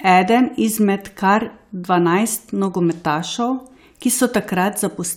eden izmed kar dvanajst nogometašev, ki so takrat